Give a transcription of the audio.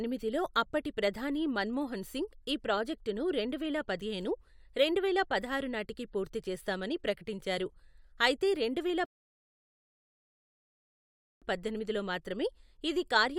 ఎనిమిదిలో అప్పటి ప్రధాని మన్మోహన్ సింగ్ ఈ ప్రాజెక్టును రెండువేల పదిహేను, రెండువేల పదహారు నాటికి పూర్తి చేస్తామని ప్రకటించారు, అయితే రెండువేల పద్దెనిమిదిలో మాత్రమే ఇది